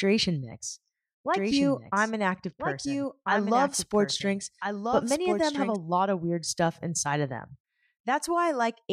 Hydration Mix. Like you, I'm an active person. I love sports drinks, but many of them have a lot of weird stuff inside of them. That's why I like